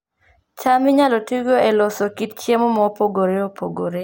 cham inyalo tigo e loso kit chiemo mopogore opogore